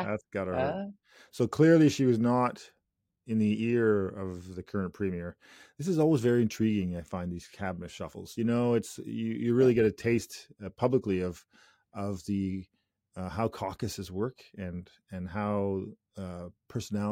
That's gotta uh, hurt. So clearly, she was not in the ear of the current premier. This is always very intriguing. I find these cabinet shuffles. You know, it's you, you really get a taste uh, publicly of of the uh, how caucuses work and and how uh, personalities